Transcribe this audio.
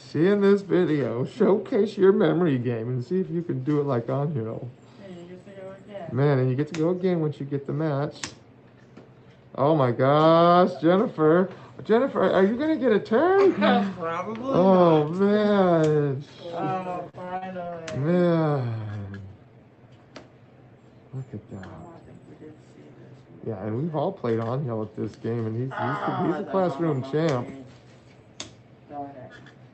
see in this video, showcase your memory game and see if you can do it like on go again. Man, and you get to go again once you get the match. Oh my gosh, Jennifer. Jennifer, are you going to get a turn? Probably Oh, not. man. Oh, finally. Man. Look at that. Oh, yeah, and we've all played on hill at this game, and he's, he's, oh, the, he's a ah, classroom champ.